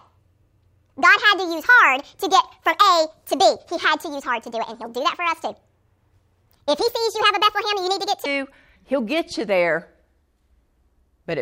God had to use hard to get from A to B. He had to use hard to do it, and He'll do that for us too. If He sees you have a Bethlehem that you need to get to, He'll get you there, but it